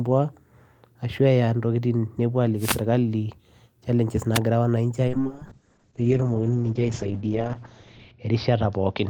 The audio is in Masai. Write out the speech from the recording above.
aisumbuaa ashu eya ntokitin nepuo aaliki sirkali challenges naagira wananchi aimaa peyie etumokini ninche aisaidia erishata pookin.